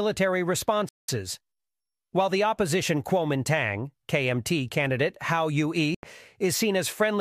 military responses. While the opposition Kuomintang, KMT candidate Hou Yu-ih, is seen as friendlier